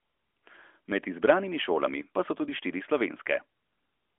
Med izbranimi šolami pa so tudi štiri slovenske.